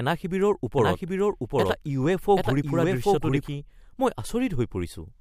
সেনা শিবিৰৰ ওপৰত এটা ইউএফও ঘূৰি থকা দৃশ্যটো দেখি মই আচৰিত হৈ পৰিছোঁ।